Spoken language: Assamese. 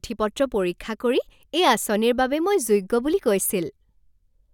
নথি পত্ৰ পৰীক্ষা কৰি এই আঁচনিৰ বাবে মই যোগ্য বুলি কৈছিল।